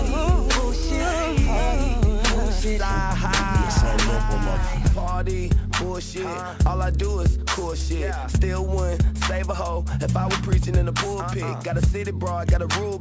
Yeah. Still win, save a hoe. If I was preaching in the pulpit, uh got a city broad, got a rural